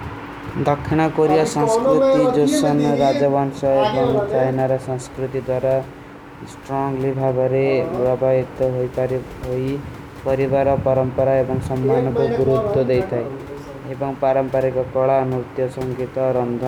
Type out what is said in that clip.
ଦଖନା କୋରିଯା ସଂସ୍କୃତି ଜୋ ସନ ରାଜଵାନସାଏଵଂ ଚାହିନାରା ସଂସ୍କୃତି ଦର ସ୍ଟ୍ରଂଗ୍ଲୀ ଭାଵରେ ରଭାଯତ ହୋଈ ପରିଵାରା। ପରଂପରା ଏବଂ ସମ୍ମାନ ଵୋ ଗୁରୁଦ୍ଧୋ ଦେଥାଈ। ଏବଂ ପରଂପାରେ କା କଡା, ନୁର୍ତ୍ଯା, ସଂଗୀତା। ରଂଧାନା